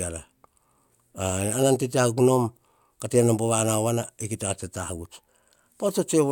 peara. Eyian tsa tete akuk nom ka te nom pa nauvana kita ar tsa tavuts pats tsa tsue na